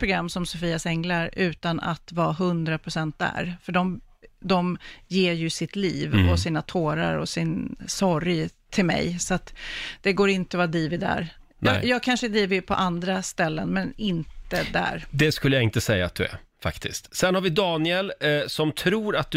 program som Sofias änglar utan att vara 100% där. För de, de ger ju sitt liv mm. och sina tårar och sin sorg till mig. Så att det går inte att vara divig där. Jag, jag, kanske är divig på andra ställen, men inte där. Det skulle jag inte säga att du är faktiskt. Sen har vi Daniel eh, som tror att du